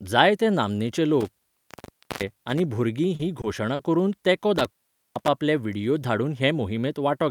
जायते नामनेचे लोक, भुरगीं ही घोशणा करून तेंको आपापले व्हिडियो धाडून हे मोहिमेंत वांटो